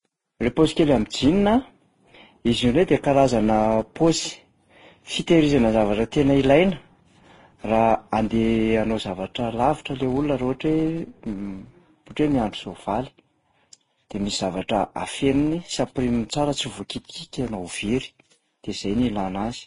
Lay paosy kely am'jeans a, izy io ndray de karazana paosy fitahirizana zavatra tena ilaina raha andeha hanao zavatra lavitra lay olona raha ohatra hoe ohatra hoe miandry soavaly, de misy zavatra afeniny sy ampiriminy tsara tsy ho voakitikitika na ho very, de zay ny ilana azy.